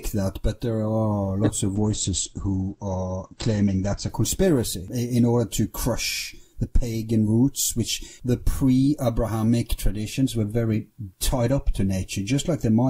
that, but there are lots of voices who are claiming that's a conspiracy in order to crush the pagan roots, which the pre-Abrahamic traditions were very tied up to nature, just like the